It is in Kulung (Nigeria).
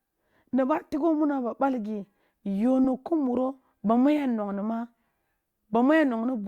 na ba tigho muno a ba balgi y oni ku muro bamu ya nongni ma ba mu ya nongni